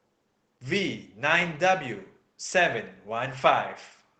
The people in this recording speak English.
V nine W seven one five